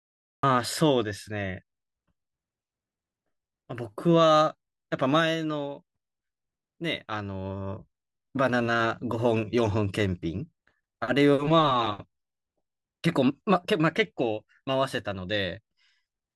まあそうですね。僕は、やっぱ前のね、あの、バナナ5本、4本検品。あれをまあ、結構、ま、け、まあ、結構回せたので、